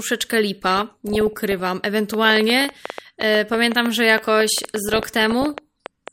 troszeczkę lipa, nie ukrywam. Ewentualnie e, pamiętam, że jakoś z rok temu,